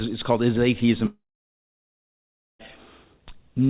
is called "Is Atheism